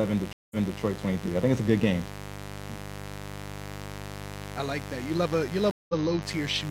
Detroit 23. I think it's a good game. Hmm. I like that. You love a you love low tier shootout,